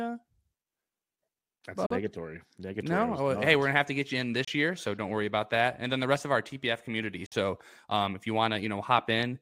Uh... That's Bubba? negatory. Negatory. No, oh, hey, we're gonna have to get you in this year, so don't worry about that. And then the rest of our TPF community. So, um, if you want to, you know, hop in.